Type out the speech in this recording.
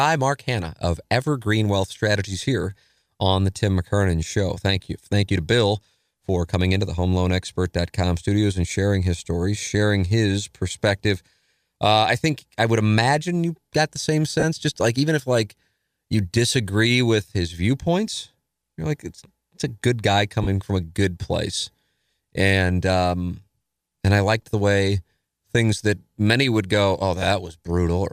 by Mark Hannah of Evergreen Wealth Strategies here on the Tim McKernan Show. Thank you. Thank you to Bill for coming into the homeloanexpert.com studios and sharing his story, sharing his perspective. Uh, I think I would imagine you got the same sense, just like even if like you disagree with his viewpoints, you're like, it's, it's a good guy coming from a good place. And, um, and I liked the way things that many would go, "Oh, that was brutal," or